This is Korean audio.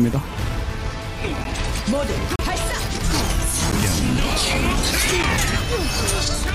겁니다.